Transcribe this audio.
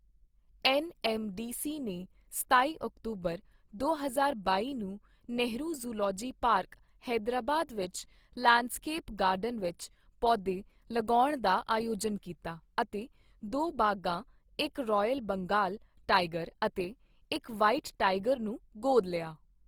N M D C ਨੇ ਸਤਾਈ ਅਕਤੂਬਰ, ਦੋ ਹਜ਼ਾਰ ਬਾਈ ਨੂੰ ਨੇਹਿਰੂ ਜੂਲੌਜਿਕਲ ਪਾਰਕ, ਹੈਦਰਾਬਾਦ ਵਿੱਚ ਲੈਂਡਸਕੇਪ ਗਾਰਡਨ ਵਿੱਚ ਪੌਦੇ ਲਗਾਉਣ ਦਾ ਆਯੋਜਨ ਕੀਤਾ ਅਤੇ ਦੋ ਬਾਘਾਂ ਇੱਕ ਰੌਇਲ ਬੰਗਾਲ ਟਾਈਗਰ ਅਤੇ ਇੱਕ ਵ੍ਹਾਈਟ ਟਾਈਗਰ ਨੂੰ ਗੋਦ ਲਿਆ।